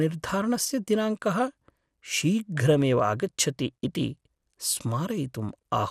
करनिर्धारणस्य दिनाङ्कः शीघ्रमेव आगच्छति इति स्मारयितुम्